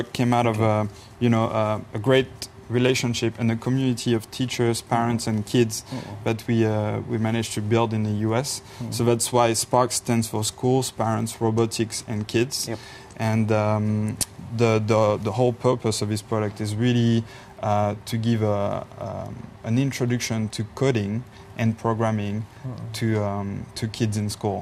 came out of a, you know, a, a great relationship and a community of teachers, parents, and kids oh. that we, uh, we managed to build in the US. Hmm. So that's why Spark stands for schools, parents, robotics, and kids. Yep. And um, the, the, the whole purpose of this product is really uh, to give a, um, an introduction to coding and programming hmm. to, um, to kids in school.